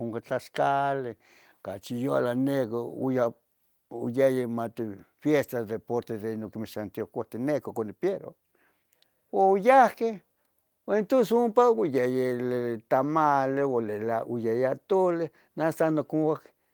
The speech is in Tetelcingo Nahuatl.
nocuncua tlaxcale, cachi yula necoh. oyah, oyaya mati fiesta de purte de inon tiacuahtineco. conipieroh Uyahqueh uan entons umpa uayeyele tamale, oyeye. atuli, nasan noconcac